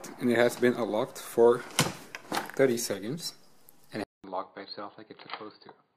and it has been unlocked for 30 seconds and it hasn't locked by itself like it's supposed to.